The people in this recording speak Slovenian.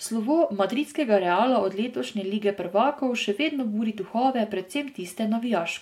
Slovo madridskega Reala od letošnje Lige prvakov še vedno buri duhove, predvsem tiste navijaške.